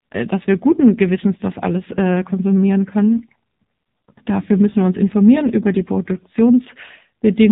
äh, dass wir guten Gewissens das alles äh, konsumieren können. Dafür müssen wir uns informieren über die Produktionsbedingungen